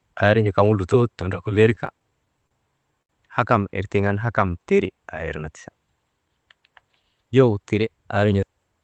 aa irnu jaa kaŋgu lutoo tundrukulerka hakam tir andaka hakam iri aa irnu ti, yow tire aa irnu jaa